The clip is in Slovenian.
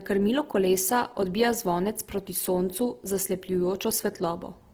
krmilu kolesa odbija zvonec proti soncu zaslepljujočo svetlobo.